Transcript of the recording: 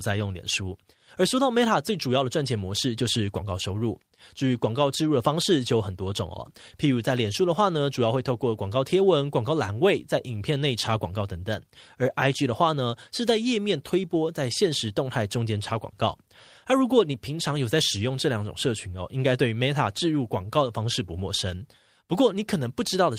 在用脸书。而说到 Meta 最主要的赚钱模式就是广告收入。至于广告植入的方式就有很多种哦，譬如在脸书的话呢，主要会透过广告贴文、广告栏位、在影片内插广告等等；而 IG 的话呢，是在页面推播、在现实动态中间插广告。那如果你平常有在使用这两种社群哦，应该对 Meta 植入广告的方式不陌生。不过，你可能不知道的